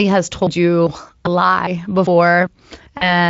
has told you lie before